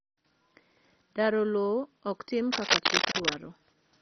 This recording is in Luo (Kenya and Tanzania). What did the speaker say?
daro lowo ok tim kaka chik dwaro